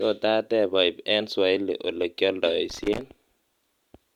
tot ateb oib en swahili olekyoldoisien